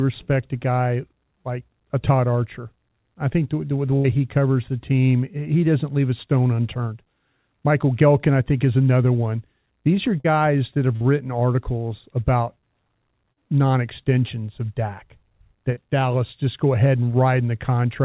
respect a guy like a Todd Archer. I think the, the, the way he covers the team, he doesn't leave a stone unturned. Michael Gehlken, I think, is another one. These are guys that have written articles about non extensions of Dak that Dallas just go ahead and ride in the contract